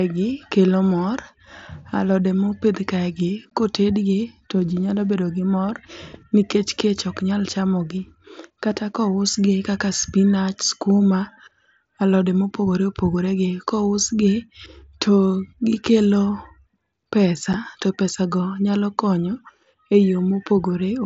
gi kelo mor, alode mopidh kae gi kotedgi to ji nyalo bedo gi mor nikech kech ok nyal chamo gi. Kata kousgi kaka spinach skuma, alode mopogore opogore gi. Kousgi to gikelo pesa to pesav go nyalo konyo e yo mopogore